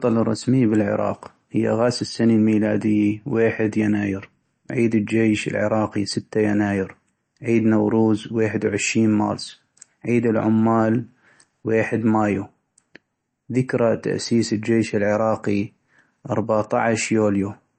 الرسمي بالعراق هي، غاس السني الميلاديي( ويحد يناير)، عيد الجيش العراقي( ستي يناير)، عيد نوروز(ويحد وعشين مارس)،عيد العمال (ويحد مايو) ،ذكرى تأسيس الجيش العراقي ( اربطعش يوليو)